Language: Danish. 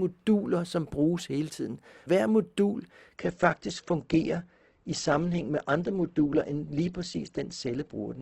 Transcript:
moduler, som bruges hele tiden. Hver modul kan faktisk fungere i sammenhæng med andre moduler, end lige præcis den celle bruger den.